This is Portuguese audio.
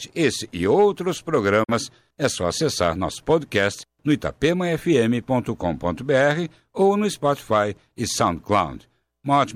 esse e outros programas, é só acessar nosso podcast no itapemafm.com.br ou no Spotify e SoundCloud. Uma ótima